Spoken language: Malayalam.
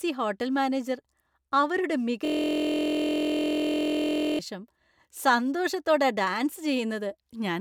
ഹോട്ടൽ മാനജർ അവരുടെ മികച്ച ശേഷം സന്തോഷത്തോടെ ഡാൻസ് ചെയ്യുന്നത് ഞാൻ